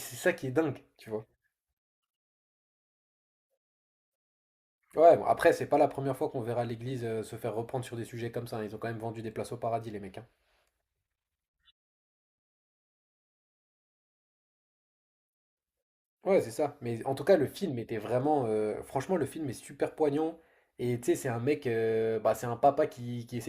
c'est ça qui est dingue, tu vois. Ouais. Bon, après, c'est pas la première fois qu'on verra l'Église euh, se faire reprendre sur des sujets comme ça. hein. Ils ont quand même vendu des places au paradis, les mecs. hein. Ouais, c'est ça. Mais en tout cas, le film était vraiment. euh, franchement, le film est super poignant. Et tu sais, c'est un mec. euh, bah, c'est un papa qui, qui essaye